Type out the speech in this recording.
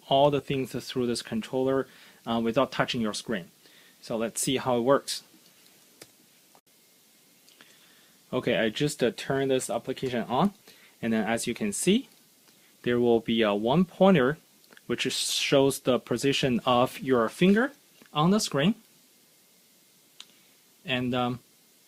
all the things through this controller uh, without touching your screen. So let's see how it works. Okay, I just uh, this application on, and then as you can see, there will be a one pointer which shows the position of your finger on the screen. And um,